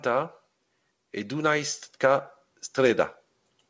Galanta et Dunajská Streda.